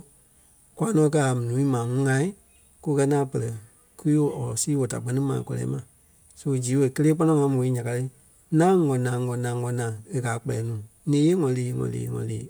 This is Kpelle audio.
kûa nɔ kɛ́ a ǹúui maa ŋuŋ ŋai kukɛ ŋaŋ pere kwii-woo or sii woo da kpɛ́ni ma kɔlɛ ma. So gii woo kélee kpono ŋa ɓoi ya ka ti. Ńâŋ ŋɔ nâŋ ŋɔ nâŋ ŋɔ nâŋ e kɛ̀ a kpɛlɛɛ nuu. Ńee ŋɔ nee ŋɔ nee ŋɔ nee